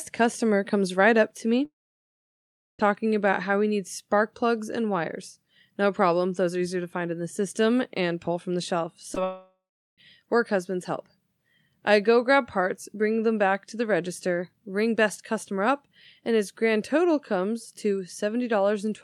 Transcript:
customer comes right up to me, talking about how we need spark plugs and wires. No problem, those are easier to find in the system and pull from the shelf, so work husband's help. I go grab parts, bring them back to the register, ring best customer up, and his grand total comes to $70.12.